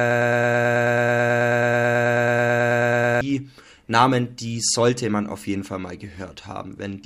die Namen, die sollte man auf jeden Fall mal gehört haben, wenn